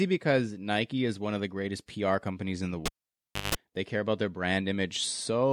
because Nike is one of the greatest PR companies in the they care about their brand image so